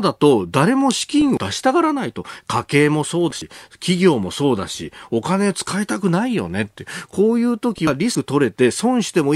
だと誰も出したがらないと家計もそ企業もそうだしお金使いたくないよねってこういう時ク取れて損しても